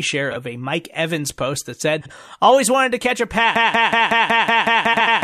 reshare of a Mike Evans post that said, Always wanted to catch a pass